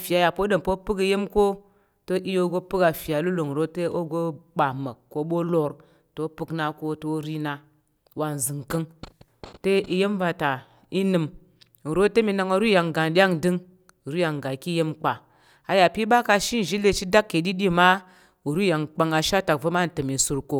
a ya pa̱ o ɗom pa̱ o pək iya̱m ko te o iya ogo pək afi alulong ro te ogo kpa mma̱k ko lor te o pək na ko ta̱ o ri na wa nzəngkəng te iya̱m va ta i nəm. Nro te mi nak oro te i ga nɗyang ndəng oro i ga ki iya̱m nkpa a ya pa̱ i ɓa ka she nzhi le chit dak ki ɗiɗi ma uro i yà ka̱ nkpang ashe atak va̱ mma ka̱ ntəm isur ko